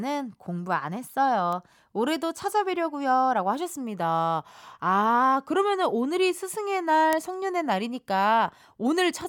때는 공부 안 했어요. 올해도 찾아뵈려고요. 라고 하셨습니다. 아, 그러면은 오늘이 스승의 날, 성년의 날이니까 오늘